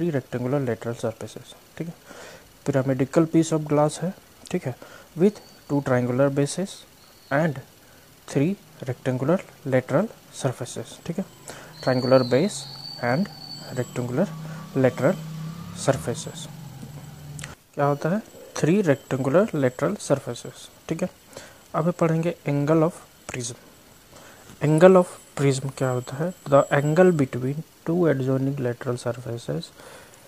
three rectangular lateral surfaces ठीक है pyramidical piece of glass है ठीक है with two triangular bases and three rectangular lateral surfaces ठीक है triangular base and rectangular lateral surfaces क्या होता है थ्री रेक्टेंगुलर लेटरल सरफेसेस ठीक है अभी पढ़ेंगे angle of prism angle of prism क्या होता है the angle between two adjoining lateral surfaces